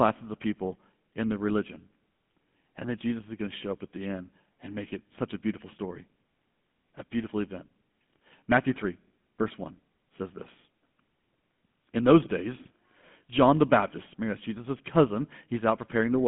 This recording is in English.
classes of people in the religion. And then Jesus is going to show up at the end and make it such a beautiful story, a beautiful event. Matthew 3, verse 1 says this In those days, John the Baptist, remember that's Jesus' cousin, he's out preparing the